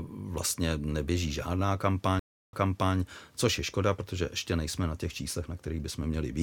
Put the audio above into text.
vlastně neběží žádná kampaň, což je škoda, protože ještě nejsme na těch číslech, na kterých bychom měli